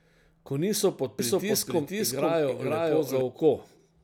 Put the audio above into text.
Ko niso pod pritiskom, igrajo lepo za oko.